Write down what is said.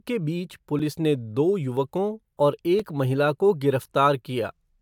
के बीच पुलिस ने दो युवकों और एक महिला को गिरफ्तार किया।